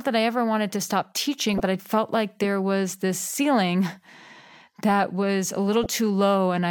that I ever wanted to stop teaching, but I felt like there was this ceiling that was a little too low and